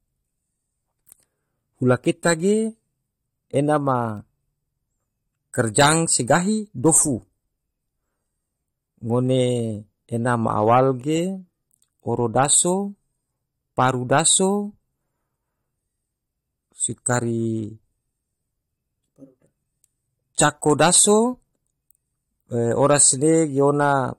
hula keta ge ena ma kerjaa se gahi dofu ngone ena ma awal ge oro daso, paru daso si kari cako daso oras nare ge ona